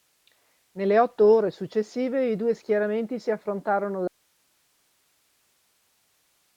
Nelle otto ore successive i due schieramenti si affrontarono da